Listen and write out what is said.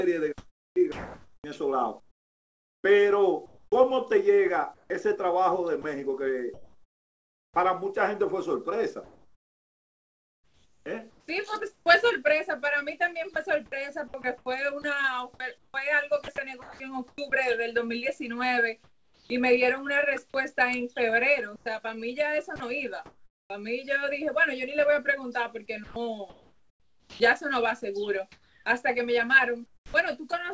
serie de en esos lados. Pero, ¿cómo te llega ese trabajo de México que para mucha gente fue sorpresa. ¿Eh? Sí, fue, sorpresa. Para mí también fue sorpresa porque fue una fue algo que se negoció en octubre del 2019 y me dieron una respuesta en febrero. O sea, para mí ya eso no iba. Para mí yo dije, bueno, yo ni le voy a preguntar porque no, ya eso no va seguro. Hasta que me llamaron. Bueno, tú conoces